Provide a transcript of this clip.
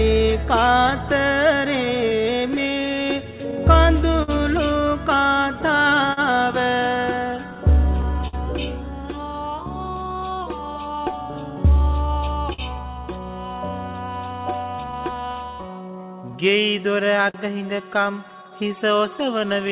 දොර අගහිඟකම් හිස ඔසවන